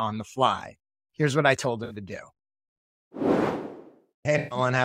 on the fly. Here's what I told to do. Hey, Nolan, how's